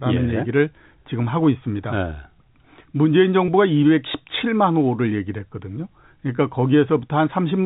얘기를 지금 하고 있습니다. 문재인 정부가 217만 호를 얘기를 했거든요. 그러니까 거기에서부터 한 30만